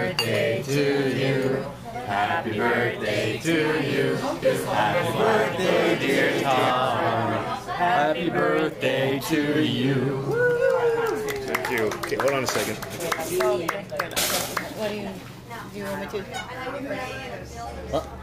birthday to you. Happy birthday to you. Happy birthday, dear Tom. Happy birthday to you. Thank you. Okay, hold on a second. What do you, do you want me to?